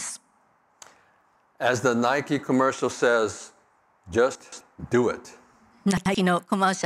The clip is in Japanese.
す。As the Nike commercial says, just do it. ナイキのコマーシ